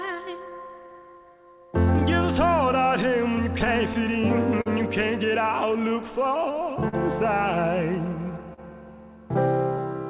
out on him when you can't fit in, when you can't get out, look for a sign.